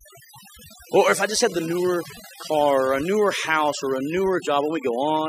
Or if I just had the newer car or a newer house or a newer job, and we go on